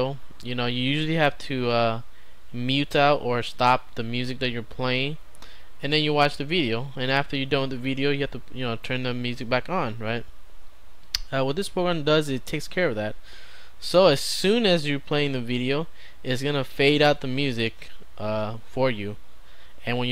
you know you usually have to uh, mute out or stop the music that you're playing and then you watch the video and after you're done with the video you have to you know turn the music back on right uh, what this program does it takes care of that so as soon as you're playing the video it's gonna fade out the music uh, for you and when you're